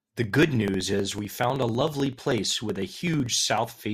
The good news is we found a lovely place with a huge south-facing